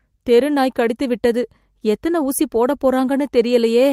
தெரு நாய் கடித்து விட்டது எத்தன ஊசி போடப்பொறாங்கனு தெரியலையே